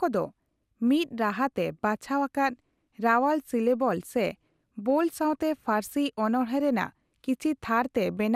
ᱠᱚ ᱫᱚ ᱢᱤᱫ ᱨᱟᱦᱟᱛᱮ ᱵᱟᱪᱷᱟᱣ ᱟᱠᱟᱫ ᱨᱟᱣᱟᱞ ᱥᱤᱞᱮᱵᱚᱞ ᱥᱮ ᱵᱳᱞ ᱥᱟᱣᱛᱮ ᱯᱷᱟᱨᱥᱤ ᱚᱱᱚᱬᱦᱮᱸ ᱨᱮᱱᱟᱜ ᱠᱤᱪᱷᱤ ᱛᱷᱟᱨ ᱛᱮ ᱵᱮᱱᱟᱣ